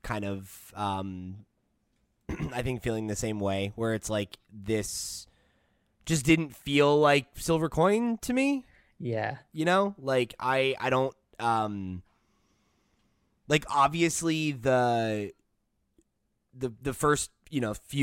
kind of um, I think feeling the same way, where it's like this just didn't feel like silver coin to me. Yeah, you know, like I I don't um, like obviously the the the first you know few